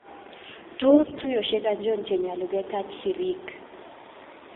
Tos tuyosyek achon chenyalu ketach siriik?